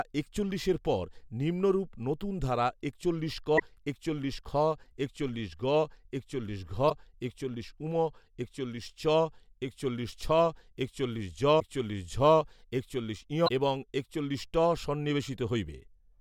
একচল্লিশের পর নিম্নরূপ নূতন ধারা একচল্লিশ ক, একচল্লিশ খ, একচল্লিশ গ, একচল্লিশ ঘ, একচল্লিশ ঙ, একচল্লিশ চ, একচল্লিশ ছ, একচল্লিশ জ, একচল্লিশ ঝ, একচল্লিশ ঞ এবং একচল্লিশ ট সন্নিবেশিত হইবে